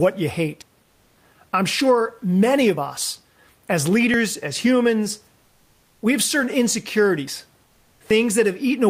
What You Hate. I'm sure many of us, as leaders, as humans, we have certain insecurities, things that have eaten